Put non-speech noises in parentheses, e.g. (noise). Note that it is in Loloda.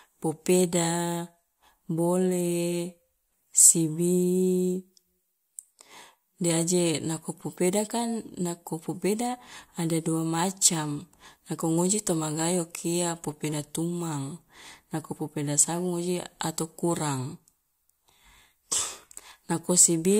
popeda, bole, sibi de aje nako popeda kan nako popeda ada dua macam, nako ngoji to magae o kia popeda tumang, nako popeda sagu ngoji a to kurang (noise) nako sibi